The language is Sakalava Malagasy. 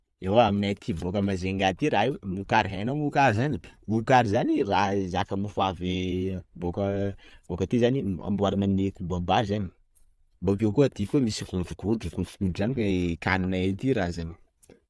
Ewa aminay boaka Majunga aty raha io mokary, hainao mokary zany, mokary zany raha zaka mofo avy boaka boaka aty zany amboarina aminy kobam-bary zany, bokeo koa aty koa misy godrogodro, godrogodro zany ii k- kaly nay aty raha zany.